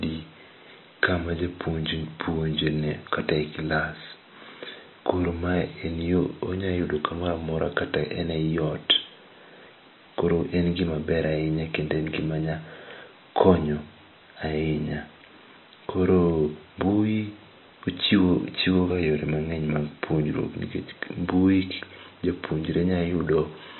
kama jopuonj puonjre kata e klas. Koro ma en yo ma onyalo yudo ku moro amora kata en e i ot.koro en gi ma ber ahinya kendo en gi ma nya konyo ahinya koro mbui ochiwo yore mang'eny mag puonjruok nikech mbui japuonjre nya